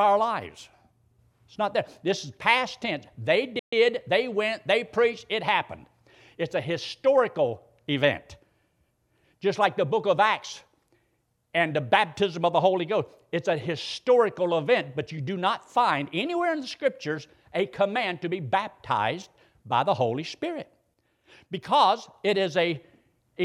our lives. It's not there. This is past tense. They did, they went, they preached, it happened. It's a historical event. Just like the book of Acts and the baptism of the Holy Ghost, it's a historical event, but you do not find anywhere in the scriptures a command to be baptized by the Holy Spirit because it is a